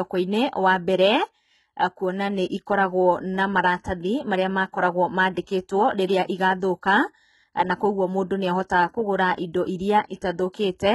mathoko-inĩ. Wa mbere, kuona nĩikoragwo na maratathi marĩa makoragwo mandĩkĩtwo rĩrĩa igathũka, na koguo mũndũ nĩahotaga kũgũra indo irĩa itathũkĩte